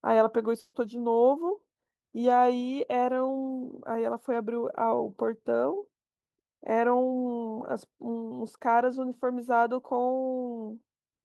Aí ela pegou e escutou de novo. E aí eram. Aí ela foi abrir o a- o portão. Eram as- um- uns caras uniformizados com.